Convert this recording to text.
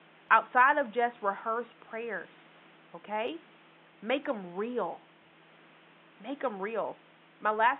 outside of just rehearse prayers, okay? Make them real. Make them real. My last